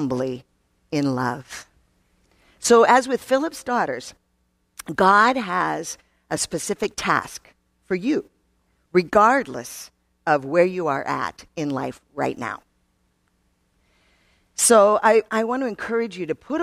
humbly in love. So, as with Philip's daughters, God has a specific task for you, regardless of where you are at in life right now. So, I, I want to encourage you to put